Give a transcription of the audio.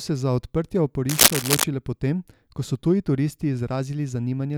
se za odprtje oporišča odločile potem, ko so tuji turisti izrazili zanimanje